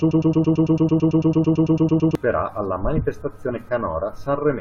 parteciperà alla manifestazione canora sanremese.